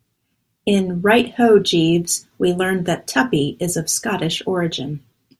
In "Right Ho, Jeeves", we learn that Tuppy is of Scottish origin.